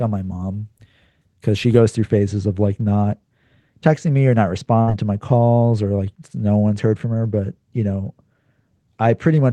on my mom cuz she goes through phases of like not texting me or not responding to my calls or like no one's heard from her, but you know, I pretty much